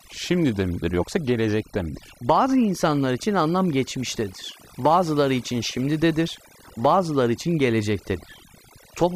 şimdi de midir yoksa gelecekte midir? Bazı insanlar için anlam geçmiştedir. Bazıları için şimdidedir, bazıları için gelecektedir.